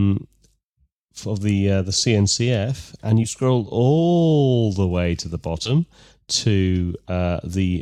of the uh, the CNCF, and you scroll all the way to the bottom to uh, the